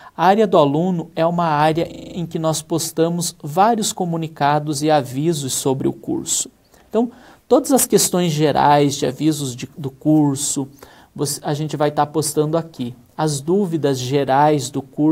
A área do aluno é uma área em que nós postamos vários comunicados e avisos sobre o curso. Então, todas as questões gerais de avisos de, do curso, você, a gente vai estar tá postando aqui. As dúvidas gerais do